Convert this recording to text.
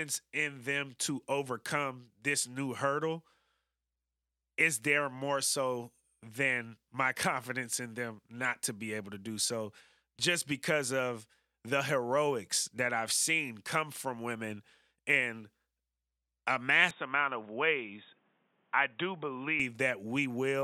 in them to overcome this new hurdle is there more so than my confidence in them not to be able to do so just because of the heroics that I've seen come from women in a mass amount of ways I do believe that we will